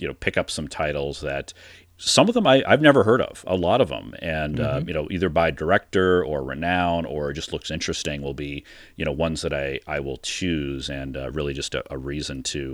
you know pick up some titles that some of them I, have never heard of, a lot of them. And, uh, mm-hmm. uh, you know, either by director or renown or just looks interesting will be, you know, ones that I, I will choose and uh, really just a, a reason to,